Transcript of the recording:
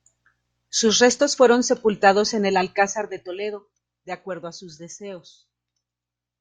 Sus restos fueron sepultados en el Alcázar de Toledo, de acuerdo a sus deseos.